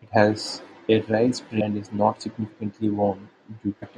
It has a raised rim and is not significantly worn due impact